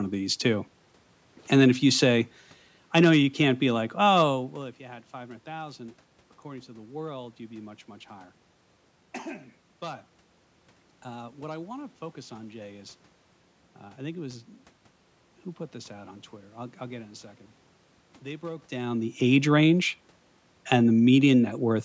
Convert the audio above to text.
of these too. And then if you say, I know you can't be like, oh, well, if you had 500,000, according to the world, you'd be much, much higher. but uh, what I want to focus on, Jay, is uh, I think it was who put this out on Twitter? I'll, I'll get it in a second. They broke down the age range and the median net worth